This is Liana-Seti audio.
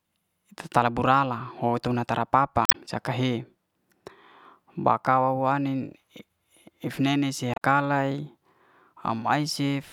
ta la bo'lara ho tuna tara papa saka he ba'kawa wa ai'nin if ne nin se kalai am ai cef